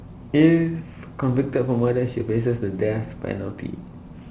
if convicted of murder she faces the death penalty